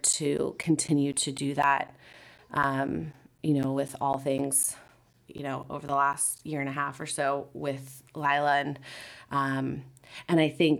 to continue to do that, um, you know, with all things, you know, over the last year and a half or so with Lila, and um, and I think